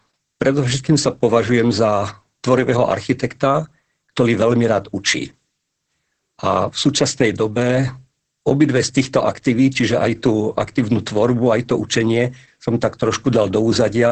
predovšetkým sa považujem za tvorivého architekta, ktorý veľmi rád učí. A v súčasnej dobe obidve z týchto aktiví, čiže aj tú aktívnu tvorbu, aj to učenie, som tak trošku dal do úzadia,